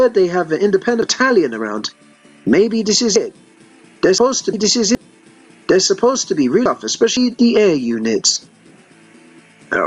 heard they have an independent battalion around. Maybe this is it. They're supposed to be really tough, especially the air units.